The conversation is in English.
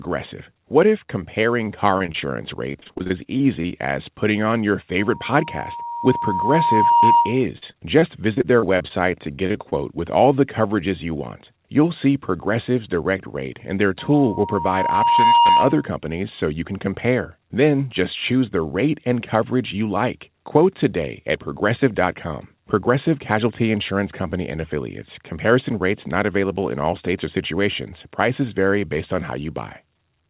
Progressive. What if comparing car insurance rates was as easy as putting on your favorite podcast? With Progressive, it is. Just visit their website to get a quote with all the coverages you want. You'll see Progressive's direct rate, and their tool will provide options from other companies so you can compare. Then just choose the rate and coverage you like. Quote today at progressive.com. Progressive Casualty Insurance Company and Affiliates. Comparison rates not available in all states or situations. Prices vary based on how you buy.